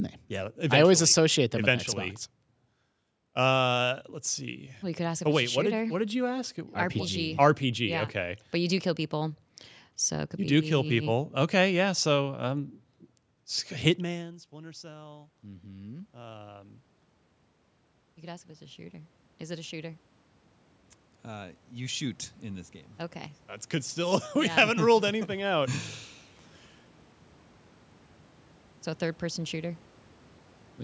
they? Yeah, I always associate them eventually. With Xbox. Uh, let's see. Well, you could ask. oh wait, what did, what did, you ask? RPG. RPG. Yeah. Okay. But you do kill people, so you be... do kill people. Okay, yeah. So um, Hitman, Splinter Cell. hmm Um, you could ask if it's a shooter. Is it a shooter? Uh, you shoot in this game. Okay. That's could still, we yeah. haven't ruled anything out. So, third person shooter? Well,